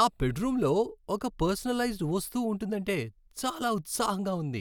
బెడ్రూమ్లో ఒక పర్సనలైజ్డ్ వస్తువు ఉంటుందంటే చాలా ఉత్సాహంగా ఉంది.